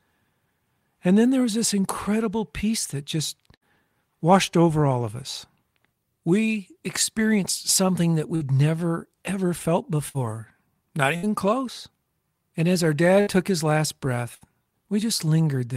And then there was this incredible peace that just washed over all of us. We experienced something that we'd never, ever felt before, not even close. And as our dad took his last breath, we just lingered